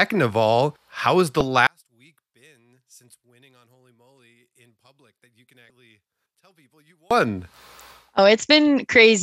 of all, how has the last week been since winning on Holy Moly in public that you can actually tell people you won? Oh, it's been crazy.